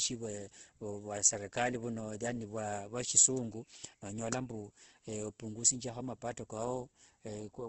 vya serikali vuno, yani vwa shisungu, nonyola mbu opungisinjiakho mapato kao